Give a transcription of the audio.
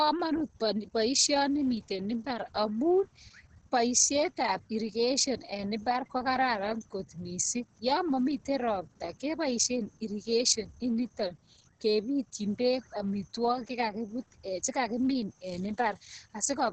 Pakamanut baishani mitei imbar amuu paishet ab irrigation eng imbar kokararan kot missing yamamitei ropta kee paishe irrigation initani kee bitiny amitwakik chekakimin eng imbar asokopti